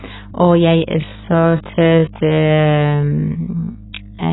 Og jeg startet